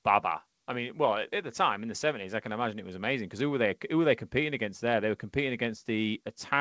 Baba. I mean, well, at the time in the seventies, I can imagine it was amazing because who were they? Who were they competing against there? They were competing against the